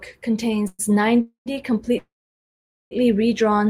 contains ninety completely redrawn